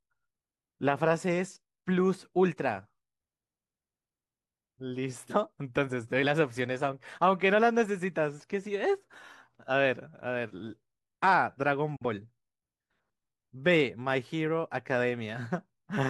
La frase es Plus Ultra. ¿Listo? Entonces te doy las opciones, aun- aunque no las necesitas. ¿Qué sí es? A ver, a ver. l- A, Dragon Ball. B. My Hero Academia.